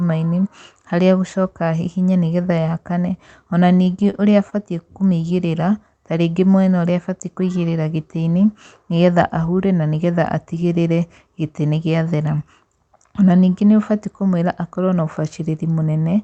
thitima-inĩ, harĩa egũcoka ahihinye nĩ getha yakane. Ona ningĩ ũrĩa abatiĩ kũmĩgĩrĩra, ta rĩngĩ mwena ũrĩa abatiĩ kũigĩrĩra gĩtĩ-inĩ, nĩ getha ahure na nĩ getha atigĩrĩre gĩtĩ nĩ gĩathera. Ona ningĩ nĩ ũbatiĩ kũmwĩra akorwo na ũbacĩrĩri mũnene,